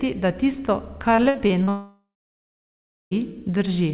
da tisto, kar Le Penova drži.